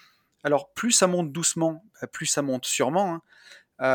Alors plus ça monte doucement, bah, plus ça monte sûrement. Hein.